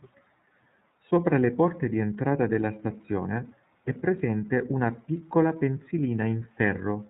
Sopra le porte di entrata della stazione è presente una piccola pensilina in ferro.